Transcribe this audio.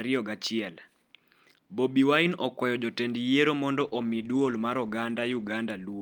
Bobi Wine okwayo jotend Yiero mondo omi dwol mar oganda Uganda luor,